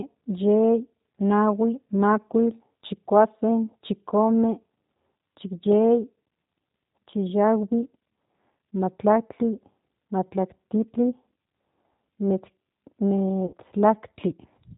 yei nahui makuil chikuasen chikome chiyei chinahui matlajtlise ma- ma- matlajtliome.